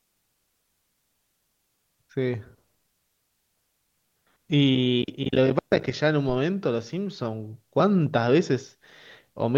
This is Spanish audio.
Sí. Y, y lo que pasa es que ya en un momento los Simpson, ¿cuántas veces Homero